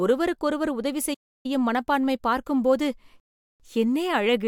ஒருவருக்கொருவர் உதவி செய்யும் மனப்பான்மை பார்க்கும்போது என்னே அழகு!